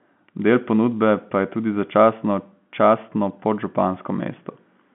Del ponudbe pa je tudi začasno častno podžupansko mesto.